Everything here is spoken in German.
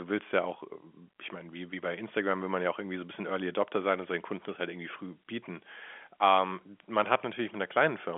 du willst ja auch, ich meine, wie, wie bei Instagram will man ja auch irgendwie so ein bisschen Early Adopter sein und seinen Kunden das halt irgendwie früh bieten. Ähm, man hat natürlich mit einer kleinen Firma